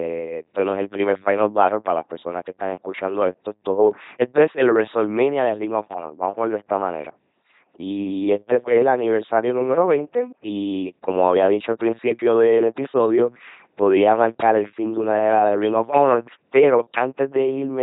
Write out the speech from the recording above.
esto no es el primer Final Battle para las personas que están escuchando esto. Esto, esto es el WrestleMania de Ring of Honor, vamos a ponerlo de esta manera. Y este es el aniversario número 20 y como había dicho al principio del episodio, podía marcar el fin de una era de Ring of Honor, pero antes de irme